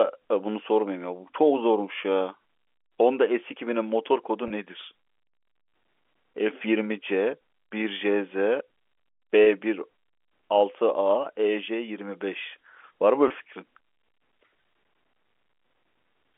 e, bunu sormayayım ya. Bu çok zormuş ya. Honda S2000'in motor kodu nedir? F20C, 1JZ, b bir altı a EJ beş Var mı bu fikrin?